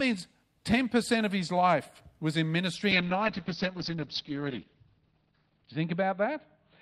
means 10% of his life was in ministry and 90% was in obscurity. Do you think about that?